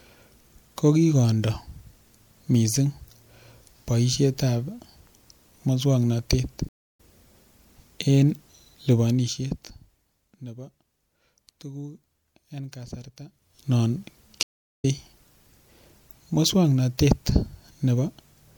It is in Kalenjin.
kokikondo mising' boishetab muswong'natet en lipanishet nebo tukuk en kasarta non muswang'natet nebo